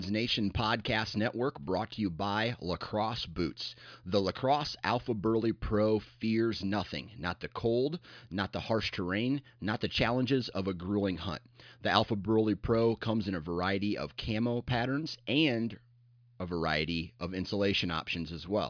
Nation Podcast Network brought to you by Lacrosse Boots. The Lacrosse Alpha Burly Pro fears nothing not the cold, not the harsh terrain, not the challenges of a grueling hunt. The Alpha Burly Pro comes in a variety of camo patterns and a variety of insulation options as well.